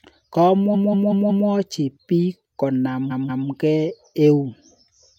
Komwochi piik ko namkei eun.